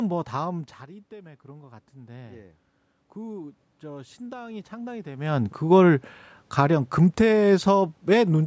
뭐 다음 자리 때문에 그런 것 같은데 그 저 신당이 창당이 되면 그걸 가령 금태섭의